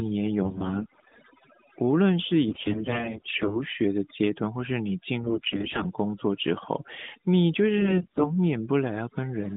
你也有吗？无论是以前在求学的阶段，或是你进入职场工作之后，你就是总免不了要跟人